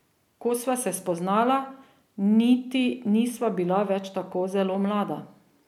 Ko sva se spoznala, niti nisva bila več tako zelo mlada.